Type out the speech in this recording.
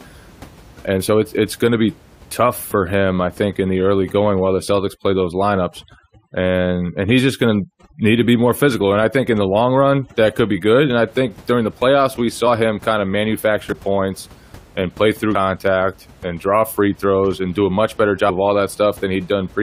And so it's it's going to be tough for him, I think, in the early going while the Celtics play those lineups. And and he's just going to need to be more physical. And I think in the long run, that could be good. And I think during the playoffs, we saw him kind of manufacture points and play through contact and draw free throws and do a much better job of all that stuff than he'd done